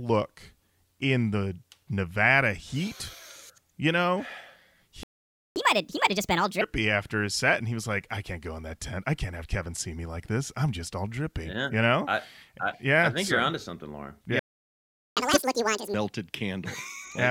look in the Nevada heat, you know, he might have he might have just been all drippy after his set and he was like i can't go in that tent i can't have kevan see me like this i'm just all drippy yeah. you know I, I, yeah i think so. you're onto something lorin yeah. yeah, the last look you want is melted candle